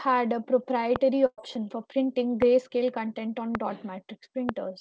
had a proprietary option for printing grayscale content on dot matrix printers.